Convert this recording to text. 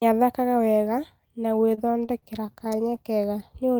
Nĩathakaga wega nagwethondĩkĩra kanya kega - nĩ